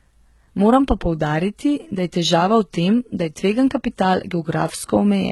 Moram pa poudariti, da je težava v tem, da je tvegan kapital geografsko omejen.